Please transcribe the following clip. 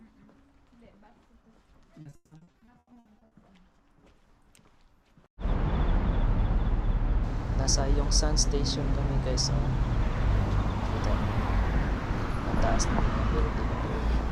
Mm -mm. Hindi, bus. Bus lang? Bus mo. Nasa yung sun station kami guys. Oh. Kita. Ang taas na.